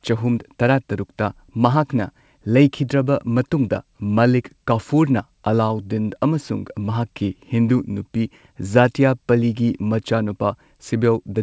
ꯆꯍꯨꯝ ꯇꯔꯥꯇꯔꯨꯛꯇ ꯃꯍꯥꯛꯅ ꯂꯩꯈꯤꯗ꯭ꯔꯕ ꯃꯇꯨꯡꯗ ꯃꯂꯤꯛ ꯀꯥꯐꯨꯔꯅ ꯑꯂꯥꯎꯗꯗꯤꯟ ꯑꯃꯁꯨꯡ ꯃꯍꯥꯛꯀꯤ ꯍꯤꯟꯗꯨ ꯅꯨꯄꯤ ꯓꯇꯌꯄꯂꯤꯒꯤ ꯃꯆꯥꯅꯨꯄꯥ ꯁꯤꯍꯕꯎꯗꯗꯤꯟꯕꯨ